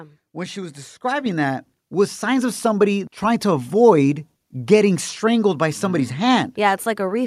when she was describing that was signs of somebody trying to avoid getting strangled by somebody's mm. hand. Yeah, it's like a